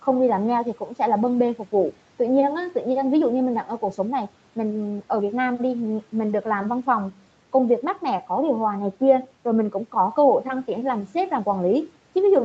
không đi làm nail thì cũng sẽ là bưng bê phục vụ tự nhiên á tự nhiên ví dụ như mình đang ở cuộc sống này mình ở Việt Nam đi mình được làm văn phòng công việc mát mẻ có điều hòa này kia rồi mình cũng có cơ hội thăng tiến làm sếp làm quản lý chứ ví dụ